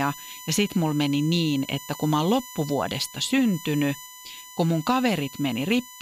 Ja sitten mulla meni niin, että kun mä oon loppuvuodesta syntynyt, kun mun kaverit meni